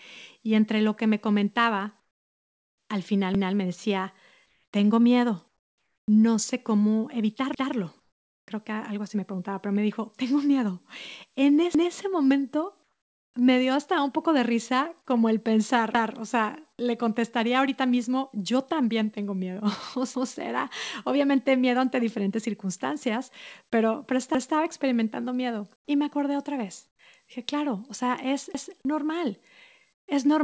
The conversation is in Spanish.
Y entre lo que me comentaba, al final me decía, tengo miedo, no sé cómo evitarlo. Creo que algo así me preguntaba, pero me dijo, tengo miedo. En ese momento me dio hasta un poco de risa como el pensar, o sea, le contestaría ahorita mismo, yo también tengo miedo, o sea, era obviamente miedo ante diferentes circunstancias, pero, pero estaba experimentando miedo y me acordé otra vez. Dije, claro, o sea, es normal, es normal